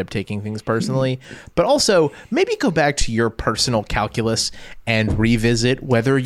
up taking things personally but also maybe go back to your personal calculus and revisit whether